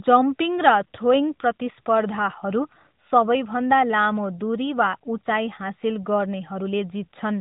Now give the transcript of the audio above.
Jumping र throwing प्रतिस्पर्धाहरू सबैभन्दा लामो दुरी वा उचाइ हासिल गर्नेहरूले जित्छन्।